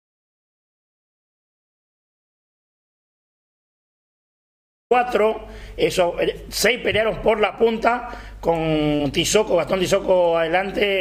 sido cuatro eso, eh, seis pelearon por la punta, con tisoco Gastón Tizoco adelante